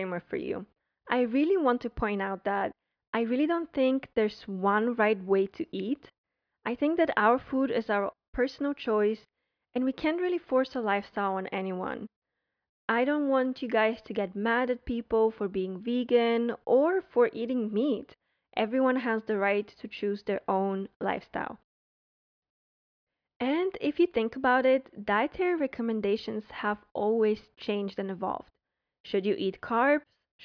for you. I really want to point out that I really don't think there's one right way to eat. I think that our food is our personal choice and we can't really force a lifestyle on anyone. I don't want you guys to get mad at people for being vegan or for eating meat. Everyone has the right to choose their own lifestyle. And if you think about it, dietary recommendations have always changed and evolved. Should you eat carbs?